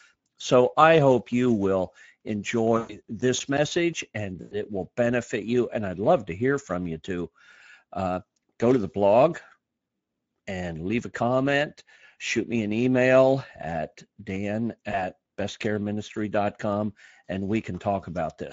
So I hope you will enjoy this message and it will benefit you. And I'd love to hear from you too. Uh, go to the blog and leave a comment. Shoot me an email at dan at bestcareministry.com and we can talk about this.